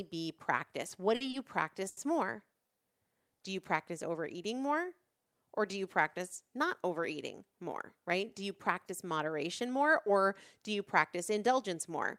be practice. What do you practice more? Do you practice overeating more? or do you practice not overeating more, right? Do you practice moderation more or do you practice indulgence more?